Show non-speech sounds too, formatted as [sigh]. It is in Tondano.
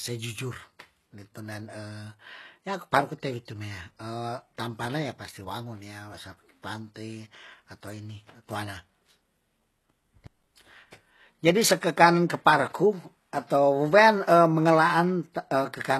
jujur, netenan ke par kote wi tumea [hesitation] tampane pasti wangun nea wa sapake pante, atau ini plana. Jadi se kekan ke par ku atau wean mengelaan ke kanan